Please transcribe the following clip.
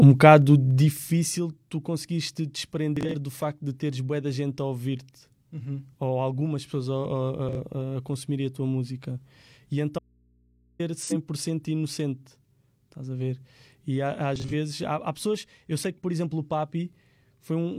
um bocado difícil tu conseguires te desprender do facto de teres bué da gente a ouvir-te uhum. ou algumas pessoas a, a, a, consumirem a tua música e então ser 100% inocente estás a ver e às vezes, há, há, pessoas. Eu sei que, por exemplo, o Papi foi um,